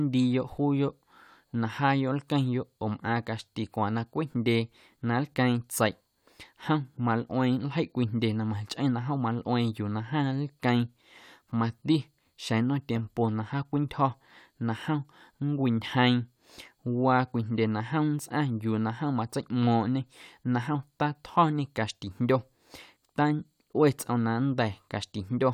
matseindiiyoꞌ juuyoꞌ na jaayoꞌ nlqueⁿyoꞌ oo mꞌaaⁿ caxti cwaaⁿ na cweꞌjndyee na nlqueeⁿ tseiꞌ jom malꞌueeⁿ nljeiꞌ cwii jndye na machꞌeⁿ na jom malꞌueeⁿ yuu na jaⁿ nlqueeⁿ mati xeⁿ nnom tiempo na jaacweꞌntyjo̱ na jom nncwintyjeeⁿ waa cwii jndye na jom nntsꞌaⁿ yuu na jom matseiꞌmo̱o̱ⁿꞌñe na jom tatjo̱ñe caxtijndyo talꞌue tsꞌoom na nda̱ caxtijndyo